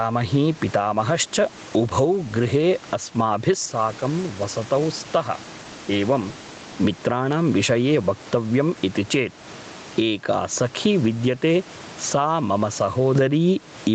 पितामही पितामहश्च उभौ गृहे अस्माभिस्साकं वसतौ स्तः एवं मित्राणां विषये वक्तव्यम् इति चेत् एका सखी विद्यते सा मम सहोदरी इव